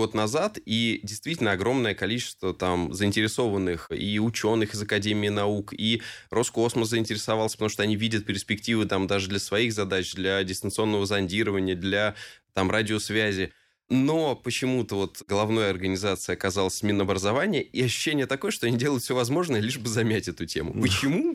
год назад, и действительно огромное количество там заинтересованных и ученых из Академии наук, и Роскосмос заинтересовался, потому что они видят перспективы там даже для своих задач, для дистанционного зондирования, для там радиосвязи – но почему-то вот головной организацией оказалась Минобразование, и ощущение такое, что они делают все возможное, лишь бы замять эту тему. Почему?